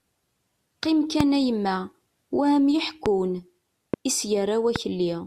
- Qqim kan a yemma, wa ad am-yeḥkun! I as-yerra Wakli.